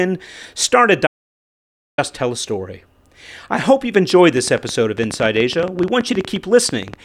start a just tell a story. I hope you've enjoyed this episode of Inside Asia. We want you to keep listening.